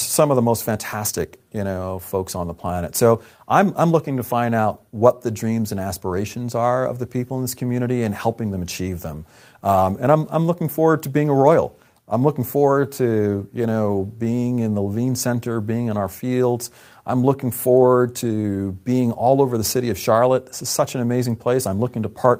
some of the most fantastic, you know, folks on the planet. So I'm, I'm looking to find out what the dreams and aspirations are of the people in this community and helping them achieve them. Um, and I'm, I'm looking forward to being a royal. I'm looking forward to, you know, being in the Levine Center, being in our fields. I'm looking forward to being all over the city of Charlotte. This is such an amazing place. I'm looking to partner